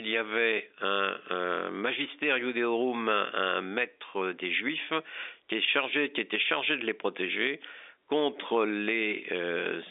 y avait un, magistère magister un, maître des Juifs, qui, qui était chargé de les protéger contre les euh,